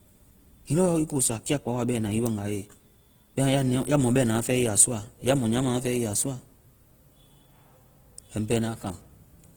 Hiŋi lɔ ii kosa kia kpaowa ii wanga ye, bɛma ya mɔ bɛna fɛe ii ya sɔa. Ya mɔ nyama fɛe ii ya sɔa. Kɛ ŋ pɛ na kaŋ.